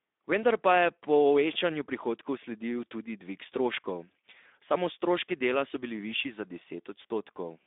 Vendar pa je povečanju prihodkov sledil tudi dvig stroškov, samo stroški dela so bili višji za deset odstotkov.